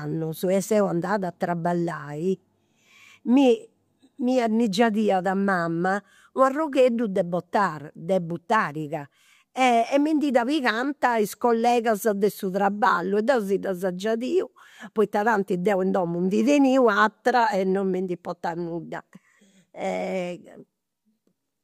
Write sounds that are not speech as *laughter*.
e seu andada a traballai, *hesitation* mi *hesitation* mi giaiat mama u' *unintelligible* de botarga de butariga. E mi ndi dda pigant is collegas de su traballu e deu si ddas giadiu poita tanti deu in domu ndi teniu atera e non mi ind'importat nudda.